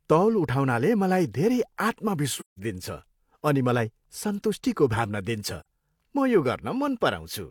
तौल उठाउनाले मलाई धेरै आत्मविश्वास दिन्छ अनि मलाई सन्तुष्टिको भावना दिन्छ। म यो गर्न मन पराउँछु।